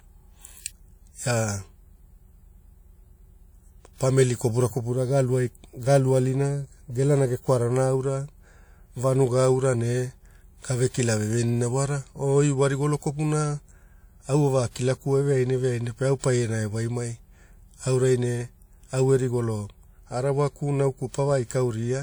palai kwapura kwapura galugalu alina gelana gekwarana aura, vanuga aura ne gavakila vevenina wara. Oi warigolo kwapuna au ovakilaku wai evenina, evenina au pana vewaimai aura ne au erigolo arawaku nauku pavaikaura